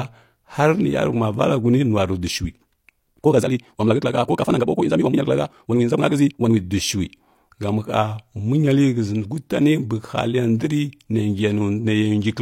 herni yaruhuma vala huni ni nwa redui shui ko hə ʒəli wa malahə klahə ko ka fanangu bau ko nja miwu munyatə klahə ulanui nʒa huna ghəzi wanui duishui sam hə munyalə shəzi gutani mbi haliya ndri neggiya neya ngi